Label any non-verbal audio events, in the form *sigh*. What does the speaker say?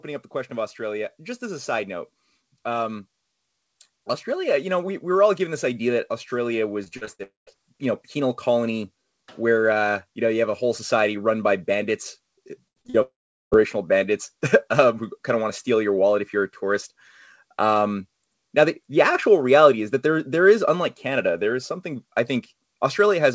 opening up the question of Australia. Just as a side note, um, Australia, you know, we, we were all given this idea that Australia was just you know, penal colony where, uh, you know, you have a whole society run by bandits, you know, generational bandits *laughs* um, who kind of want to steal your wallet if you're a tourist. Um, now, the, the actual reality is that there there is, unlike Canada, there is something I think Australia has